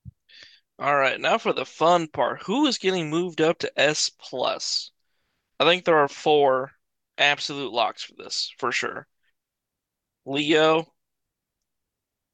All right, now for the fun part. Who is getting moved up to S plus? I think there are four absolute locks for this, for sure. Leo,